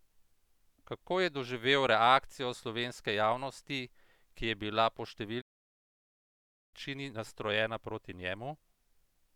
Kako je doživel reakcijo slovenske javnosti, ki je bila po številnih večini nastrojena proti njemu?